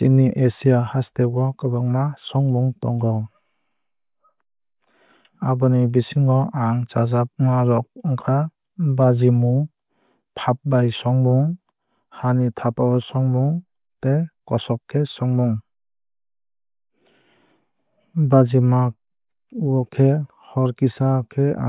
Chini asia hasteo kwbangma songmung tongo. Aboni bisingo ang chajakmani rok wngkha bajimung faap bai songmung hani thapao songmung tei kosok khe songmung. Bajima o khe hor kisa khe